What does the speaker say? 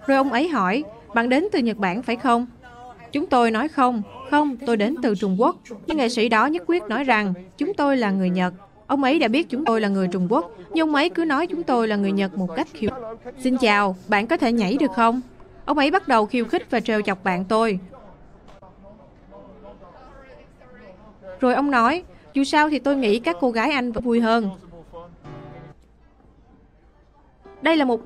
Rồi ông ấy hỏi, bạn đến từ Nhật Bản phải không? Chúng tôi nói không, không, tôi đến từ Trung Quốc. Nhưng nghệ sĩ đó nhất quyết nói rằng, chúng tôi là người Nhật. Ông ấy đã biết chúng tôi là người Trung Quốc, nhưng ông ấy cứ nói chúng tôi là người Nhật một cách khiêu Xin chào, bạn có thể nhảy được không? Ông ấy bắt đầu khiêu khích và trêu chọc bạn tôi. Rồi ông nói, dù sao thì tôi nghĩ các cô gái Anh vui hơn. Đây là một